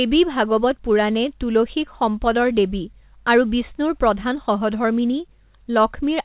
দেৱী ভাগৱত পুৰাণে তুলসীক সম্পদৰ দেৱী আৰু বিষ্ণুৰ প্ৰধান সহধৰ্মিনী, লক্ষ্মীৰ